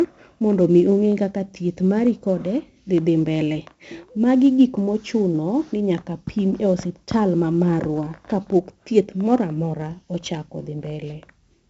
mondo mi ong'ed kaka thieth mari kode dhi dhi mbele. Magi gik ma ochuno ni nyaka pim e osiptal ma marwa kapok thieth moro amora ochako dhi mbele.